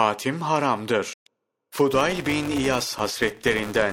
şefaatim haramdır. Fudayl bin İyas hasretlerinden,